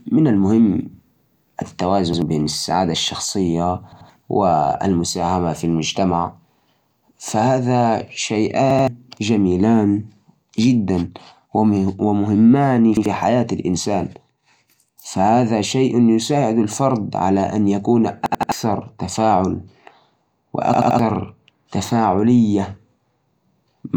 يعتمد على الشخص، بس كلاهما مهم. السعادة الشخصية تعطيك طاقه وحيوية، وتخليك لتساعد الآخرين بشكل أفضل. بينما المساهمه في المجتمع تعطيك إحساس بالإنتماء وتحقق هدف أكبر في الحياة. الأفضل توازن بين